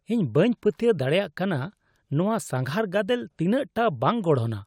ᱤᱧ ᱵᱟᱹᱧ ᱯᱟᱹᱛᱭᱟᱹᱣ ᱫᱟᱲᱮᱭᱟᱜ ᱠᱟᱱᱟ ᱱᱚᱣᱟ ᱥᱟᱸᱜᱷᱟᱨ ᱜᱟᱫᱮᱞ ᱛᱤᱱᱟᱹᱜᱴᱟ ᱵᱟᱝ ᱜᱚᱲᱦᱚᱱᱟ ᱾